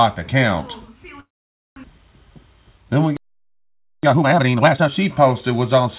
locked account. Then we got Huma Abedin. The last time she posted was on